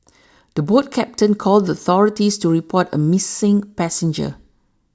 the boat captain called the authorities to report a missing passenger